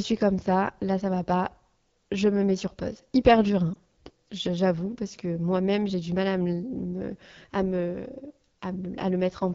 suis comme ça, là ça va pas, je me mets sur pause. Hyper dur, hein. j'avoue, parce que moi-même j'ai du mal à me, à me à, le mettre en